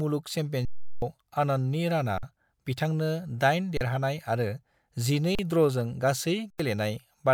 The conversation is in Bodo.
मुलुग चैंपियनशिपआव आनंदनि राना बिथांनो दाइन देरहानाय आरो 12 ड्रॉजों गासै गेलेनाय